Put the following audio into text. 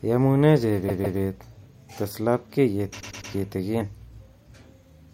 Yamunee chebet tes labkeyet kitingin